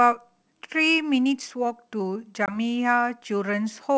about three minutes' walk to Jamiyah Children's